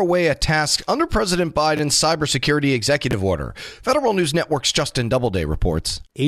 away at tasks under President Biden's cybersecurity executive order. Federal News Network's Justin Doubleday reports.